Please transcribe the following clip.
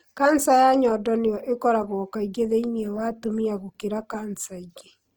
Kansa ya nyondo nĩyo ĩkoragwo kaingĩ thĩinĩ wa atumia gũkĩra kansa ingĩ.